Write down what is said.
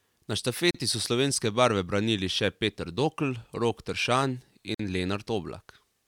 Na štafeti so slovenske barve branili še Peter Dokl, Rok Tršan in Lenart Oblak.